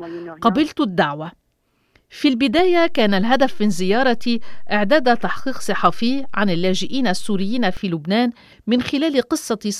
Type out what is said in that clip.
قبلت الدعوه في البداية كان الهدف من زيارتي إعداد تحقيق صحفي عن اللاجئين السوريين في لبنان من خلال قصة